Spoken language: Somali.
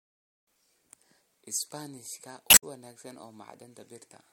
Isbaanishka wanaagsan oo macdanta birta.